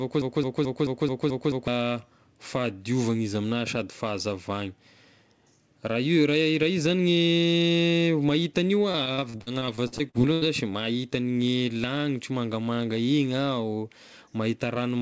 midika fahadiovagna izy amigna sady fahazavagny, raha io- raha raha io zagny ny mahita an'io ah avy da ny avy an-saiko voalohany zashy mahita ny lanitry mangamanga igny ao, mahita